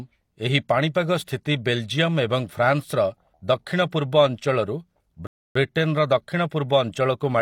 ଏହି ପାଣିପାଗ ସ୍ଥିତି ବେଲ୍‌ଜିୟମ୍ ଏବଂ ଫ୍ରାନ୍ସର ଦକ୍ଷିଣପୂର୍ବ ଅଞ୍ଚଳରୁ ବ୍ରିଟେନ୍‌ର ଦକ୍ଷିଣପୂର୍ବ ଅଞ୍ଚଳକୁ